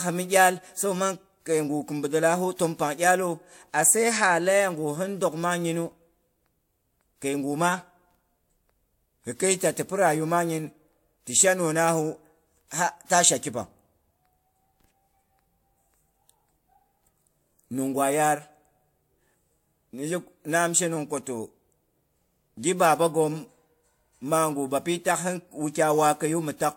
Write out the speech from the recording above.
ha ni iyal. Sabo mang keigu kin bidelahu təmpang iyalawu. Atse halaiya gu hiri bi nang nyinu keigu ma hi keita ti pi ragu mang nyin ti sha nuna hu ha ta sha kipang. nungwa yaar ni zhe, ni 'am shenong ko toh, ghi baba ghom, maa gu bapi takhin wukyai wakeiyu, mifak